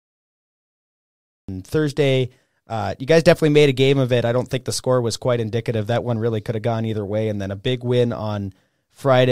period on Thursday. Uh, you guys definitely made a game of it. I don't think the score was quite indicative. That one really could have gone either way. And then a big win on Friday,